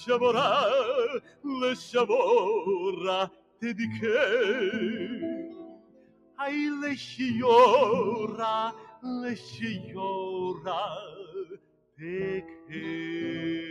вора, леша вора te dikey. Ay leşiyor, leşiyor, tekey.